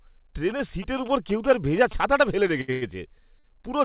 ট্রেনের সীটের উপরে কেউ তার ভেজা ছাতাটা ফেলে রেখেছে। পুরো